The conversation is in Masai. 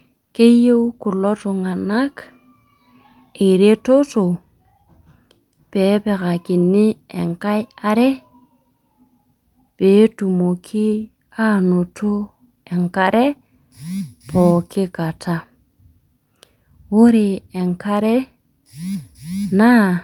keyieu kulo tunganak eretoto pepikakini enkae are petumokib anoto enkare pooki kata ore enkare na